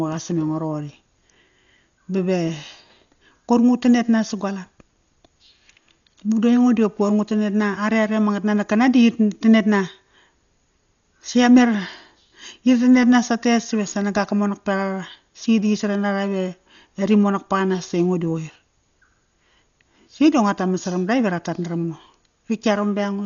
qa sam engo roqori. Bave koir ngu tanet nas sa go lat. Madu aingo diopki qoir ngu tanetna are, are ama ngatnanak kana di yit tanet na. Sa ya mer. Yi tanet na sat tes ive sa nagak ka monak peraqara. Si di yi saren nara ive ve rimonak paqanas i aingo di qoir. Si di nguataman saram da ive ra tat maram ngo. Rit yanam beraqango